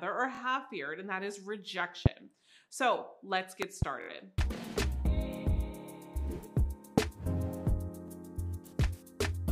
or have feared, and that is rejection. So let's get started.